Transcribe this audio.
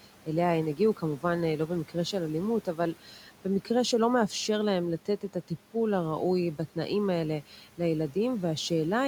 שאליה הן הגיעו, כמובן אה, לא במקרה של אלימות, אבל במקרה שלא מאפשר להם לתת את הטיפול הראוי בתנאים האלה לילדים, והשאלה